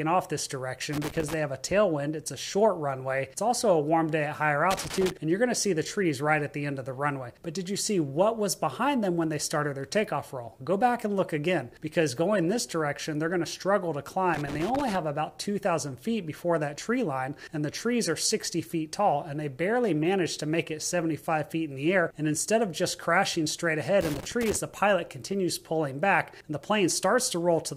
off this direction because they have a tailwind. It's a short runway. It's also a warm day at higher altitude, and you're going to see the trees right at the end of the runway. But did you see what was behind them when they started their takeoff roll? Go back and look again because going this direction, they're going to struggle to climb, and they only have about 2,000 feet before that tree line, and the trees are 60 feet tall, and they barely managed to make it 75 feet in the air. And instead of just crashing straight ahead in the trees, the pilot continues pulling back back, and the plane starts to roll to